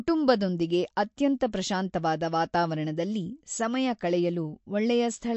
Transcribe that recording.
ಕುಟುಂಬದೊಂದಿಗೆ ಅತ್ಯಂತ ಪ್ರಶಾಂತವಾದ ವಾತಾವರಣದಲ್ಲಿ ಸಮಯ ಕಳೆಯಲು ಒಳ್ಳೆಯ